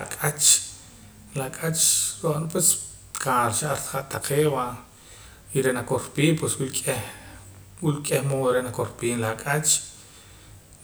ak'ach la ak'ach ro'na pues kaaracha ar ta' taqee' va y reh nakorpii pues wila k'eh mood reh nakopiim la ak'ach